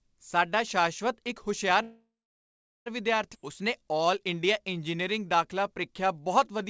ਸਾਡਾ ਸ਼ਾਸ਼ਵਤ ਇੱਕ ਹੁਸ਼ਿਆਰ ਵਿਦਿਆਰਥੀ ਉਸ ਨੇ ਆਲ ਇੰਡੀਆ ਇੰਜੀਨੀਅਰਿੰਗ ਦਾਖਲਾ ਪ੍ਰੀਖਿਆ ਬਹੁਤ ਵਧੀਆ